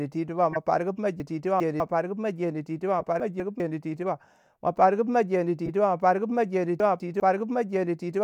tui tiba. Ma fargu fina jedi tui tiba ma fargu fina jedi tui tiba ma fargu fina jedi tui tiba. Ma fargu fina jedi tui tiba ma fargu fina jedi tui tiba